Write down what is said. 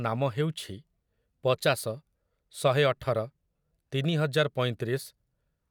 ନାମ ହେଉଛି ପଚାଶ, ଶହେ ଅଠର, ତିନିହଜାର ପଇଁତିରିଶ,